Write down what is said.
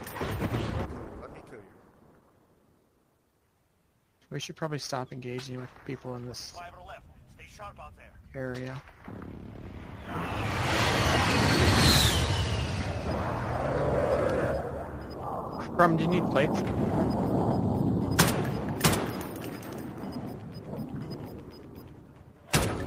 come. Let me kill you. We should probably stop engaging with people in this area. From, do you need plates?